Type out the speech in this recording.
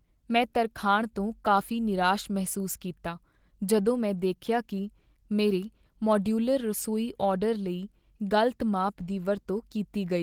ਮੈਂ ਤਰਖਾਣ ਤੋਂ ਕਾਫ਼ੀ ਨਿਰਾਸ਼ ਮਹਿਸੂਸ ਕੀਤਾ ਜਦੋਂ ਮੈਂ ਦੇਖਿਆ ਕੀ ਮੇਰੇ ਮਾਡਯੂਲਰ ਰਸੋਈ ਆਰਡਰ ਲਈ ਗ਼ਲਤ ਮਾਪ ਦੀ ਵਰਤੋਂ ਕੀਤੀ ਗਈ